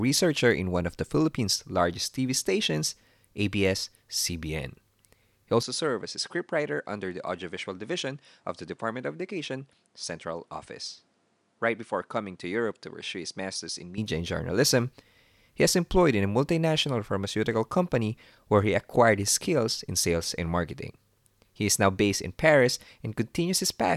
researcher in one of the Philippines' largest TV stations, ABS-CBN. He also served as a scriptwriter under the Audiovisual Division of the Department of Education Central Office. Right before coming to Europe to pursue his master's in media and journalism, he was employed in a multinational pharmaceutical company where he acquired his skills in sales and marketing. He is now based in Paris and continues his passion